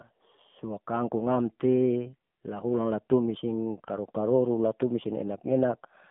sua kangkong amte lahulan latumis karoro karoro latumiste enak enak